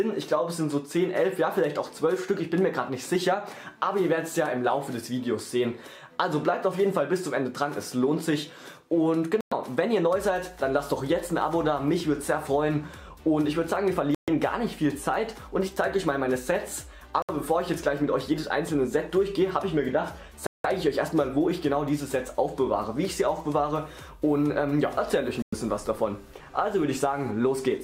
sind. Ich glaube, es sind so 10, 11, ja, vielleicht auch 12 Stück. Ich bin mir gerade nicht sicher. Aber ihr werdet es ja im Laufe des Videos sehen. Also bleibt auf jeden Fall bis zum Ende dran, es lohnt sich. Und genau, wenn ihr neu seid, dann lasst doch jetzt ein Abo da, mich würde es sehr freuen. Und ich würde sagen, wir verlieren gar nicht viel Zeit und ich zeige euch mal meine Sets. Aber bevor ich jetzt gleich mit euch jedes einzelne Set durchgehe, habe ich mir gedacht, zeige ich euch erstmal, wo ich genau diese Sets aufbewahre, wie ich sie aufbewahre und ähm, ja, erzähle euch ein bisschen was davon. Also würde ich sagen, los geht's.